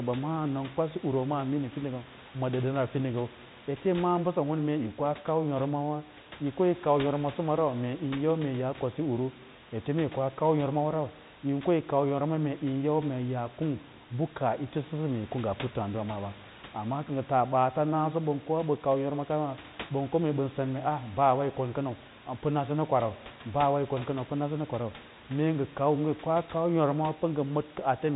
maa nan kwasi wunmo ma ɗaɗanara fiding dadanara fi ngyəu ma ɗadanara findinggau ete yi ma’a basa him meeyi yau mee yaa kwasi uru. Ete meee yi koa kau yormawa rau yin koyi kau yormi yin yau mee yaa kuma bbə kaah yi tisasa mee yaa ko ngga panthaa diwa maaɓa ka taa ɓaata naso ɓa ko mee ɓə kau yoma kama ɓan ko mee ba baawa yi kon kani amma a pə nasə nə korau, baawa yi kon kənai amma panasae na korau ngon madkə ate